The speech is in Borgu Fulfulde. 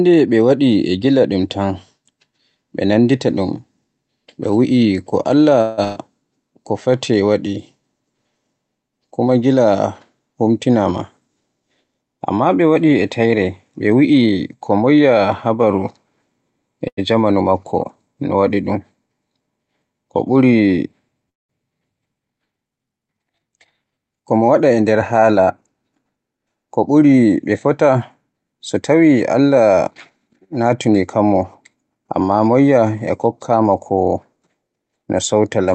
ɓe waɗi e gila ɗum tan, ɓe nanndita ɗum. ɓe wi’i ko Alla, ko fate waɗi, kuma gila humtinaama. Amma ɓe waɗi e taƴre, ɓe wi’i ko moƴƴa, habaru e jamanu makko no waɗi ɗum. Ko ɓuri ɓuri, ko mo waɗa e nder haala. Ko ɓuri ɓe fota, so tawii Alla naatani kammu, amma moƴƴa e kokkomaako no sawta